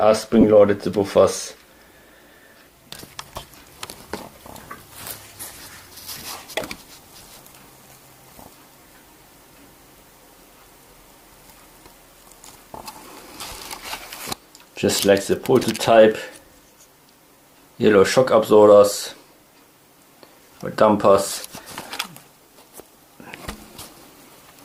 are spring-loaded, the buffers. just like the prototype yellow shock absorbers or dampers.